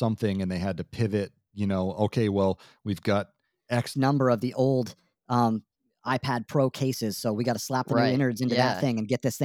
something and they had to pivot you know okay well we've got x number of the old um, iPad Pro cases. So we got to slap the right. new innards into yeah. that thing and get this thing